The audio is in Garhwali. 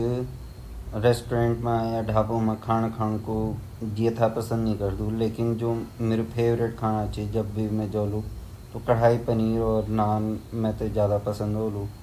नी पंद्रह दिन मा योक बार अर जान ता मी सागर रेस्तराँ माँ जानू अर या ता मी मैक डोनाल्ड मा जांदू यु द्वी रेस्तराँ मेरा सबसे फवौरिट छिन।